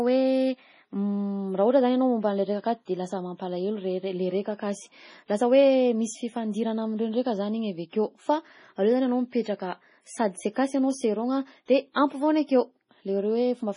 hoe raha ohatra zany anao homba anle raika akaty de lasa mampalahelo ray le le raika akasy lasa hoe misy fifandirana amindreo ndraika zany iny avakeo, aleo zany anao mipetraka sady sy akasy anao no sy arôgna de ampofoagny akeo le reo hoe fomba